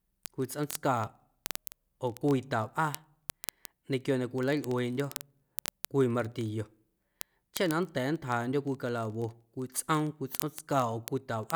cwii tsꞌoomtscaaꞌ oo cwii tawꞌaa ñequio na cwilalꞌueeꞌndyo̱ cwii martillo chaꞌ na nnda̱a̱ nntjaaꞌndyo̱ cwii calawo cwii tsꞌoom, cwii tsꞌoomtscaaꞌ oo tawꞌaa